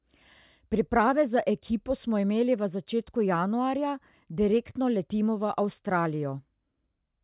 Priprave z ekipo smo imeli v začetku januarja, direktno letimo v Avstralijo.